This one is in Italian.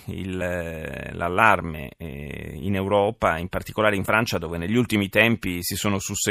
il, eh, l'allarme eh, in Europa, in particolare in Francia dove negli ultimi tempi si sono susseguite